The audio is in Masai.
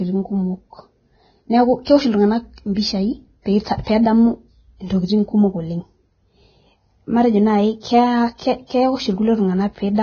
intokitun kumok, neeku kewosh iltung'anak impishai pee edamu intokitin kumok oleng, matejo keeta pee